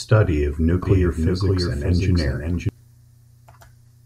study of nuclear physics and engineering.